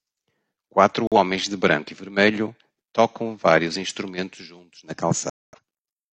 Quatro homens de branco e vermelho tocam vários instrumentos juntos na calçada.